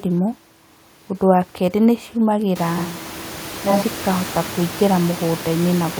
mĩrimũ. Ũndũ wa kerĩ nĩciumagĩra na cikahota kũingĩra mĩgũnda-inĩ na